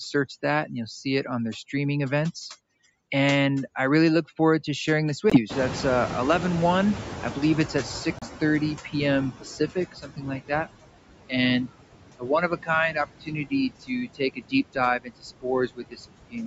to search that and you'll see it on their streaming events and i really look forward to sharing this with you so that's 11-1 uh, i believe it's at 6.30 p.m pacific something like that and a one of a kind opportunity to take a deep dive into spores with this